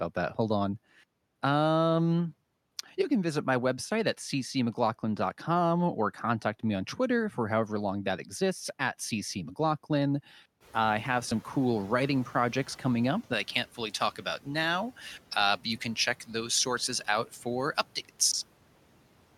about that. Hold on. Um, you can visit my website at ccmcloughlin.com or contact me on Twitter for however long that exists at ccmcloughlin. I have some cool writing projects coming up that I can't fully talk about now, uh, but you can check those sources out for updates.